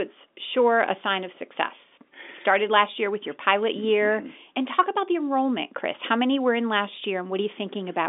it's sure a sign of success. Started last year with your pilot year. Mm-hmm. And talk about the enrollment, Chris. How many were in last year and what are you thinking about